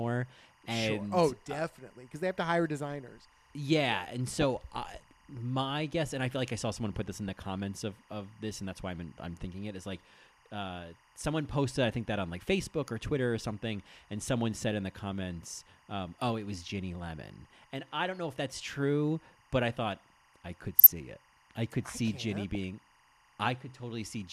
more. And, sure. Oh, definitely, because they have to hire designers. Yeah, and so I, uh, my guess, and I feel like I saw someone put this in the comments of of this, and that's why I'm in, I'm thinking it is like. Uh, someone posted, I think that on like Facebook or Twitter or something, and someone said in the comments, um, "Oh, it was Ginny Lemon," and I don't know if that's true, but I thought I could see it. I could see I Ginny being, I could totally see